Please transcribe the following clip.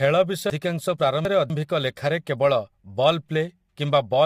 ଖେଳ ବିଷୟରେ ଅଧିକାଂଶ ପ୍ରାରମ୍ଭିକ ଲେଖାରେ କେବଳ 'ବଲ୍ ପ୍ଲେ' କିମ୍ବା